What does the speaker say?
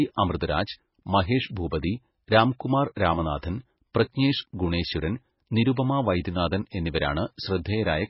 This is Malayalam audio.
അമൃതരാജ്, മഹേഷ് ഭൂപതി, രാംകുമാർ രാമനാഥൻ, പ്രജ്ഞേഷ് ഗുണേശ്വരൻ, നിരുപമ വൈദ്യനാഥൻ എന്നിവരാണ് ശ്രദ്ധേയരായ